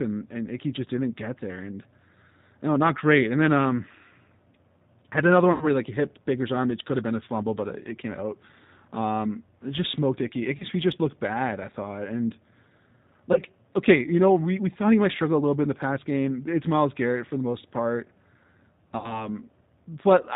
and and Icky just didn't get there, and no, oh, not great. And then um, had another one where he like hit Baker's arm, which could have been a fumble, but it, it came out. Um, just smoked Icky. Icky's feet just looked bad, I thought, and like okay, you know, we we thought he might struggle a little bit in the past game. It's Myles Garrett for the most part. Um, but